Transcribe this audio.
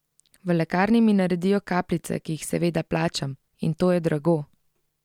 V lekarni mi naredijo kapljice, ki jih seveda plačam, in to je drago.